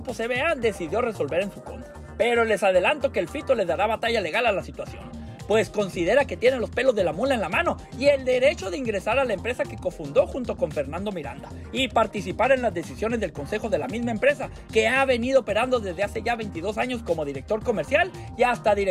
CBA decidió resolver en su contra, pero les adelanto que el Fito le dará batalla legal a la situación pues considera que tiene los pelos de la mula en la mano y el derecho de ingresar a la empresa que cofundó junto con Fernando Miranda y participar en las decisiones del consejo de la misma empresa que ha venido operando desde hace ya 22 años como director comercial y hasta